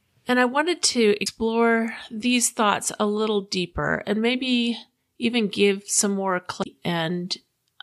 And I wanted to explore these thoughts a little deeper and maybe even give some more clarity and